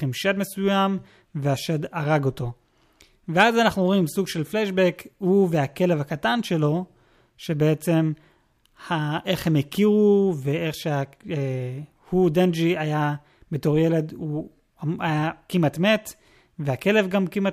עם שד מסוים, והשד הרג אותו. ואז אנחנו רואים סוג של פלשבק, הוא והכלב הקטן שלו, שבעצם ה, איך הם הכירו ואיך שה... אה, הוא, דנג'י, היה בתור ילד, הוא היה כמעט מת, והכלב גם כמעט